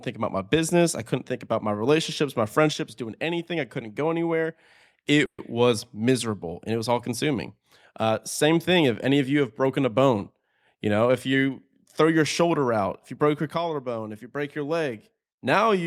think about my business. I couldn't think about my relationships, my friendships, doing anything. I couldn't go anywhere. It was miserable and it was all consuming. Uh, same thing if any of you have broken a bone, you know, if you throw your shoulder out, if you broke your collarbone, if you break your leg, now